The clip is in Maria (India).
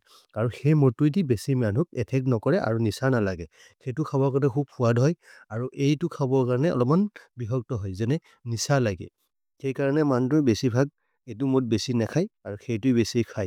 करो हे मोद्तु जिति बेसि मनुक् एतक् नो करे अरो निस न लगे। खेतु खब कर्ते होइ फुअद् होइ अरो ए इतु खब कर्ते। अलमन् बिहग् तो होइ जने निस लगे थे करने मन्वर् बेसि भग् खेतु मोद् बेसि न खै खेतु हि बेसि खै।